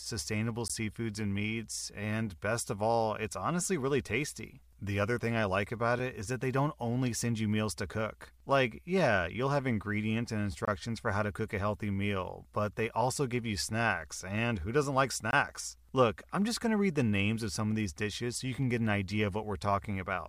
sustainable seafoods and meats, and best of all, it's honestly really tasty. The other thing I like about it is that they don't only send you meals to cook. Like, yeah, you'll have ingredients and instructions for how to cook a healthy meal, but they also give you snacks, and who doesn't like snacks? Look, I'm just going to read the names of some of these dishes so you can get an idea of what we're talking about.